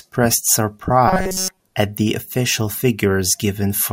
expressed surprise at the official figures given for